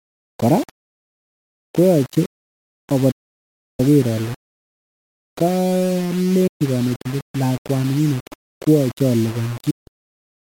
Kora koyoche oborchigee oker ole kolenji konetindet lakwaninyunet kooche aliponji